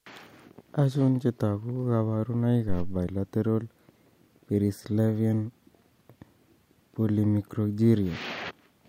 Achon chetogu ak kaborunoik ab bileteral perissylvanian polymicrogyria